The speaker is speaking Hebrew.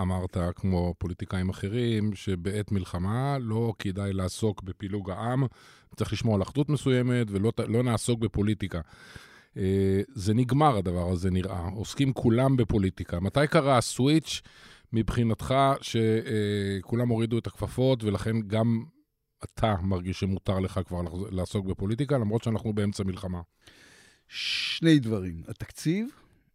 אמרת, כמו פוליטיקאים אחרים, שבעת מלחמה לא כדאי לעסוק בפילוג העם, צריך לשמור על אחדות מסוימת ולא לא נעסוק בפוליטיקה. אה, זה נגמר הדבר הזה נראה, עוסקים כולם בפוליטיקה. מתי קרה הסוויץ' מבחינתך שכולם אה, הורידו את הכפפות ולכן גם אתה מרגיש שמותר לך כבר לעסוק בפוליטיקה, למרות שאנחנו באמצע מלחמה? שני דברים, התקציב